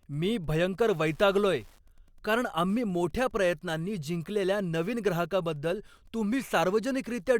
मी भयंकर वैतागलोय कारण आम्ही मोठ्या प्रयत्नांनी जिंकलेल्या नवीन ग्राहकाबद्दल तुम्ही सार्वजनिकरित्या